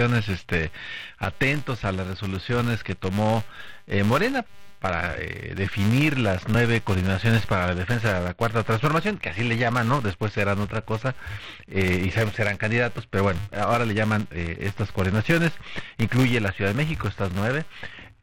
este, atentos a las resoluciones que tomó Morena para eh, definir las nueve coordinaciones para la defensa de la cuarta transformación, que así le llaman, ¿no? Después serán otra cosa eh, y serán candidatos, pero bueno, ahora le llaman eh, estas coordinaciones, incluye la Ciudad de México, estas nueve,